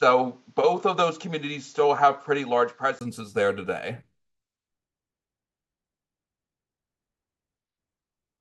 so both of those communities still have pretty large presences there today.